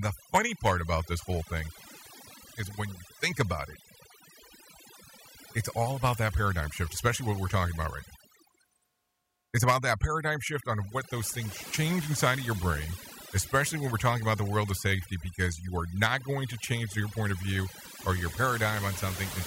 the funny part about this whole thing is when you think about it, it's all about that paradigm shift, especially what we're talking about right now. It's about that paradigm shift on what those things change inside of your brain, especially when we're talking about the world of safety, because you are not going to change your point of view or your paradigm on something until